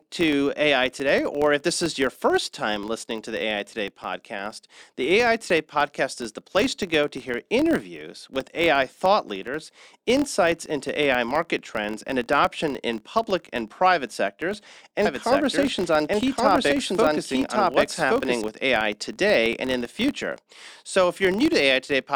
to AI Today, or if this is your first time listening to the AI Today podcast, the AI Today podcast is the place to go to hear interviews with AI thought leaders, insights into AI market trends and adoption in public and private sectors, and conversations on key topics focusing on what's happening with AI today and in the future. So if you're new to AI Today